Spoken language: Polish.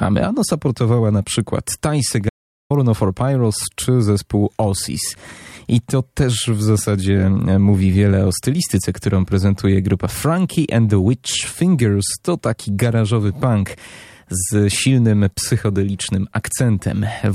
słuchamy. Ano supportowała na przykład Ty Segala, Porno for Pyros czy zespół Osis. I to też w zasadzie e, mówi wiele o stylistyce, którą prezentuje grupa Frankie and the Witch Fingers. To taki garażowy punk z silnym psychodelicznym akcentem.